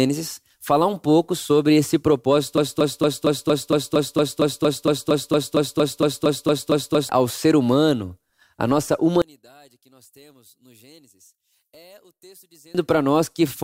Gênesis, falar um pouco sobre esse propósito ao ser humano, a nossa humanidade que nós temos no Gênesis, é o texto dizendo para nós que